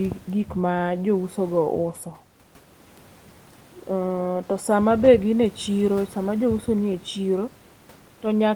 gik gik ma jo uso go uso. To be saa ma gin e chiro saa ma jouso ni e chiro nyaka